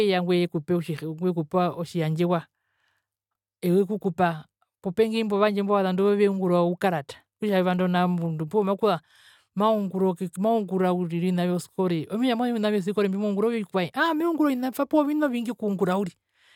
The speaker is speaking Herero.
ngwekupee otjiyandjewa eekukupa popengi imbo vandje imbo vazandu veungura oukarata okutja euva ndo nao opuwo makuza maungura maungura uriri ovina vyoskole ami otjimetja mwatje ovina vyosikore mbimoungura ovikwae, aaa haa meungura ovina twapewa ovina ovingi okungura uriri